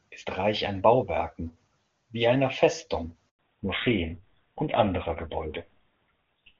ist reich an Bauwerken, wie einer Festung, Moscheen und anderer Gebäude.